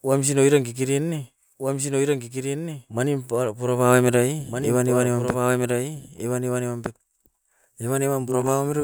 wamsin oiran kekeren ne manin purai purae mara ii, evan evan nevan pep.